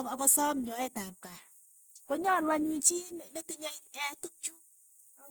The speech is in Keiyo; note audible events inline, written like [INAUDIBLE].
ako- akosaam nyoeet ap kaat. Ko nyalu anyun chii ne- ne tinyei [HESITATION] tukchu amu